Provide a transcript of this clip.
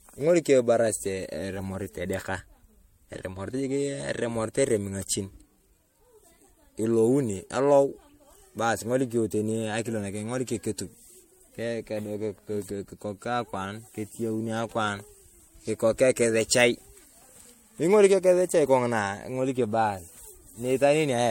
Ing'olik yong ibarasit eremorit, edekaa. Eremorit jikii eremorit eremi ng’achin. Ilouni, elou bas king’olik yong teni akilo nakeng king'olik yong ketum ke ko ko ku ketiyaun akwaan esichai. Ing'olik yong kesechai kong'ina king'olik yong bas nitaan enia